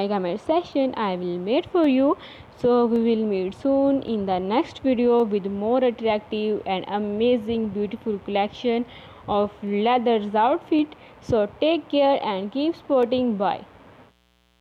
comment section i will wait for you so we will meet soon in the next video with more attractive and amazing beautiful collection of leathers outfit so take care and keep sporting bye